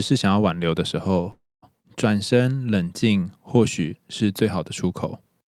是想要挽留的时候，转身冷静，或许是最好的出口。